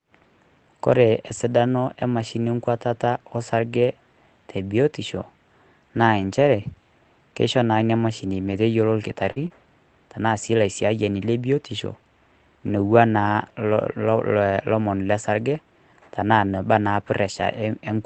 Kore sidano emashini enkuatata osarge te biotisho naa ncheere keishoo naa enia mashini mee teiyeloo iltaari tana sii laishaeni le biotisho loouwa naa lomoon le sarge tana nabaa na presha